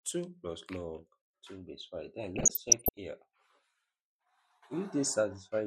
2 plus log 2 base 5. Then let's check here. Will this satisfy